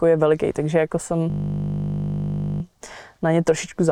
je veliký, takže jako jsem na ně trošičku